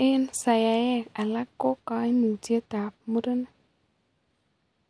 eng' saiaiek alak ko kaimutiet ab mureenik